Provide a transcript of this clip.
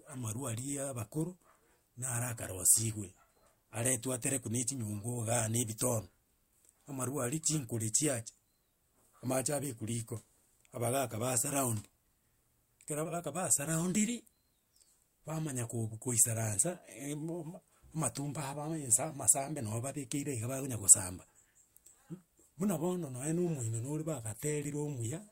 amarwa aria ya abakoro, nara akarosiriwe, aretwa aterekwa na chinyongo igaa na ebitono. Amarwa aria chinkore chiacha, amache abekwa riko, abagaka basorround. Ekero abagaka basorroundiri, bamanya kobu koisaransa, e- moma amatumbo aba ensa, amasambe nabo babekeire iga bakonya gosamba. Buna bono nonye na omogino nore bagaterire omuya